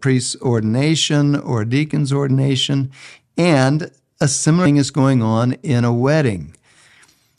priest's ordination or a deacon's ordination, and a similar thing is going on in a wedding.